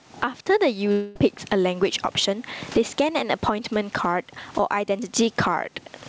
after the user picks a language option they scan an appointment card or Identity Card